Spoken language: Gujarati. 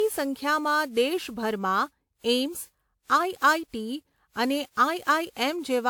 સંખ્યામાં દેશભરમાં એઇમ્સ, આઈઆઈટી અને આઇઆઇએમ જેવા